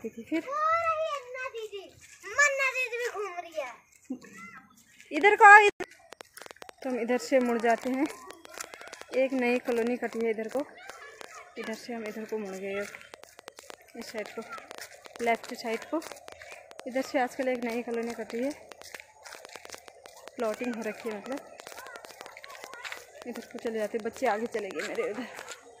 आती थी फिर इधर को आओ तो हम इधर से मुड़ जाते हैं एक नई कॉलोनी कटी है इधर को इधर से हम इधर को मुड़ गए इस साइड को लेफ्ट साइड को इधर से आजकल एक नई कॉलोनी कटी है प्लॉटिंग हो रखी है मतलब इधर को चले जाते बच्चे आगे चले गए मेरे उधर